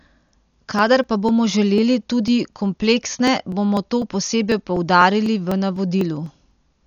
Kadar pa bomo želeli tudi kompleksne, bomo to posebej poudarili v navodilu.